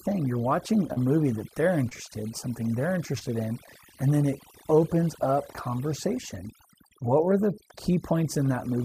thing. You're watching a movie that they're interested, something they're interested in, and then it opens up conversation. What were the key points in that movie